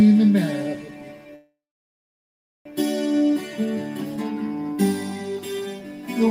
me now The